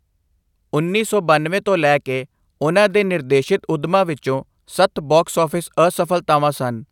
ਉੱਨੀ ਸੌ ਬਨਵੇਂ ਤੋਂ ਲੈ ਕੇ, ਉਹਨਾਂ ਦੇ ਨਿਰਦੇਸ਼ਿਤ ਉੱਦਮਾਂ ਵਿੱਚੋਂ ਸੱਤ ਬਾਕਸ ਆਫਿਸ ਅਸਫ਼ਲਤਾਵਾਂ ਸਨ।